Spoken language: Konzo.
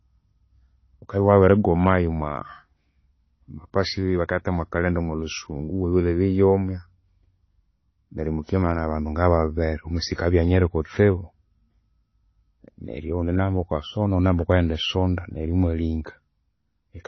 ghukabya wabirigomayu omwa omwapasi, baketamu Calenda omwalhusungu. Wabirilhabya yomo, neryo mukimana bandu ngababiri ghunasi yikabya nyiri kutsibu. Neryo oghundi inahamba okwasonda noghundi inahamba okwayindi sonda neryo imwalinga.